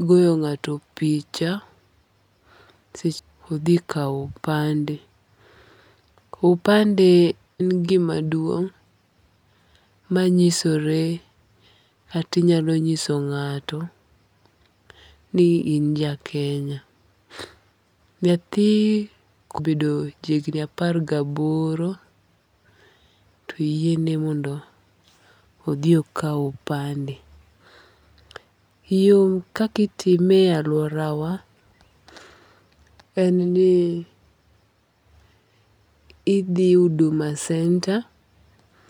goyo ng'ato picha seche odhi kaw opande. Opande en gima duong' manyisore katinyalo nyiso ng'ato ni in ja Kenya. Nyathi kosebedo ja higni apar gi aboro, to oyiene mondo odhi okaw opande. Yo kakitime e aluora wa en ni idhi Huduma Center,